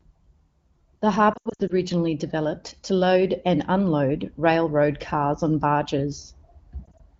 The harbor was originally developed to load and unload railroad cars on barges.